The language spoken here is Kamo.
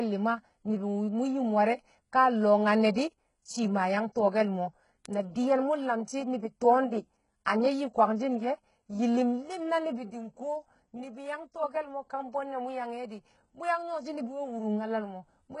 li̱ma, ni̱bi̱ wṵ mṵ yim war e̱ ka a nlo̱o̱ nyanne di shi ma yang to̱o̱ke̱l me̱ na diyen mu mlamshi ni̱bi̱ to̱o̱n di̱ anya yi kwangshin ke yi li̱mli̱m na ni̱bi̱ di̱ nko, ni̱bi̱ yang to̱o̱ke̱l mo̱ ka nbwe̱nne̱ mṵ yang e̱ di, mṵ yang nyo̱shi̱ ni̱bi̱ yang wurung, nyalal mo̱ mṵ